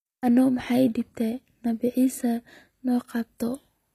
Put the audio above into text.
Ano maxa ii dambta nabii Issa soqabto.